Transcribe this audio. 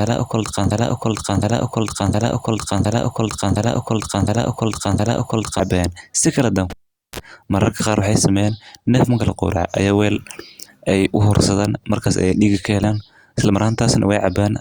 qaanso cabayaan ama neefka marka la qolo, weel ayaa loogu dhigtay si dhiig looga helo. Dhiiggaas ayaa